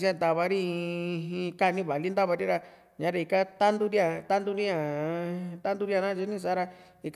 kisia in ntava ri in in kaani va´a li ntava ri ra ñaá ra ika tantuuri´a tanturi´a ña tanturi´a nakatye ni sa´ra